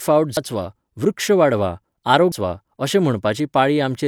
फावट वाचवा, वृक्ष वाढवा, आरोग्य वाचवा, अशें म्हणपाची पाळी आमचेर